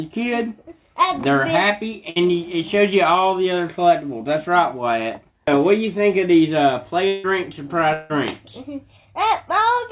kid. They're happy, and it shows you all the other collectibles. That's right, Wyatt. So, what do you think of these uh, play drink surprise drinks? that